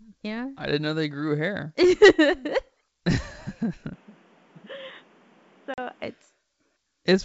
Yeah. I didn't know they grew hair. so it's it's